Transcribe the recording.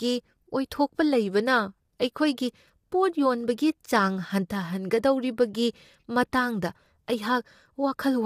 ꯑꯣꯏꯊꯣꯛꯄ ꯂꯩꯕꯅ ꯑꯩꯈꯣꯏꯒꯤ ꯄꯣꯠ ꯌꯣꯟꯕꯒꯤ ꯆꯥꯡ ꯍꯟꯊꯍꯟꯒꯗꯧꯔꯤꯕꯒꯤ ꯃꯇꯥꯡꯗ ꯑꯩꯍꯥꯛ ꯋꯥꯈꯜ